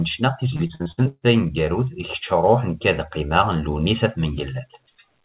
n ccna tizlit-nsent taneggarut “Kečč ruḥ, nekk ad qqimeɣ” n Lewnis At Mengellat.